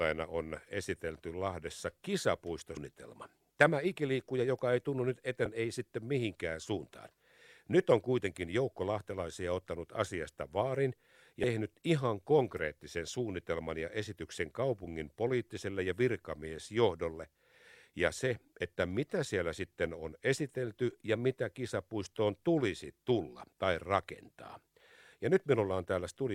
on esitelty Lahdessa kisapuistosuunnitelma. Tämä ikiliikkuja, joka ei tunnu nyt etenevän, ei sitten mihinkään suuntaan. Nyt on kuitenkin joukko lahtelaisia ottanut asiasta vaarin ja tehnyt ihan konkreettisen suunnitelman ja esityksen kaupungin poliittiselle ja virkamiesjohdolle. Ja se, että mitä siellä sitten on esitelty ja mitä kisapuistoon tulisi tulla tai rakentaa. Ja nyt minulla on täällä studiossa